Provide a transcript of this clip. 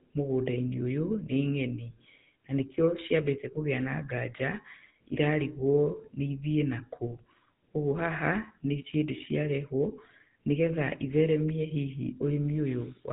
mũgũnda-inĩ ũyũ, nĩ ng'eni. Na nĩkĩo ciambĩte kũgĩa na nganja, irarigwo nĩ ithiĩ nakũ. Ũguo haha, nĩ hĩndĩ ciarehwo, nĩgetha itheremie hihi ũrĩmi ũyũ wa